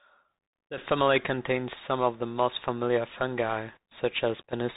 The family contains some of the most familiar fungi, such as